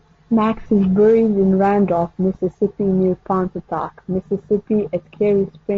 Max is buried in Randolph, Mississippi, near Pontotoc, Mississippi at Carey Springs